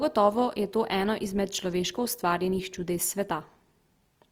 gotovo je to eno izmed človeško ustvarjenih čudes sveta.